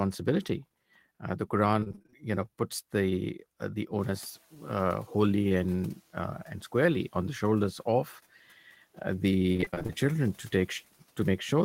responsibility. Uh, the Quran, you know, puts the uh, the onus uh, wholly and uh, and squarely on the shoulders of uh, the the children to take sh- to make sure